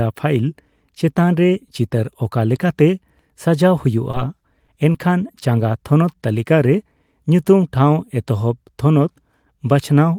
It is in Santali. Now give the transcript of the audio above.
ᱯᱷᱟᱭᱤᱞ) ᱪᱮᱛᱟᱱ ᱨᱮ ᱪᱤᱛᱟᱹᱨ ᱟᱠᱟ ᱞᱮᱠᱟᱛᱮ ᱥᱟᱡᱟᱣ ᱦᱚᱭᱩᱜ ᱟ,(ᱮᱱᱠᱷᱚᱱ ᱪᱟᱸᱜᱟ ᱛᱷᱚᱱᱚᱛ ᱛᱟᱹᱞᱤᱠᱟᱨᱮ, ᱧᱩᱛᱩᱢ ᱴᱷᱟᱣ ᱮᱛᱚᱦᱚᱵ ᱛᱷᱚᱱᱚᱛ ᱵᱟᱸᱪᱷᱟᱱᱟᱣ